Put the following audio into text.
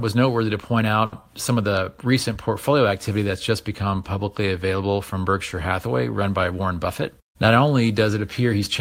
was noteworthy to point out some of the recent portfolio activity that's just become publicly available from Berkshire Hathaway, run by Warren Buffett. Not only does it appear he's